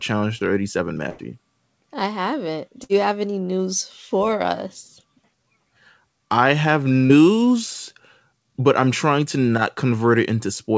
Challenge 37, Maggie? I haven't. Do you have any news for us? I have news, but I'm trying to not convert it into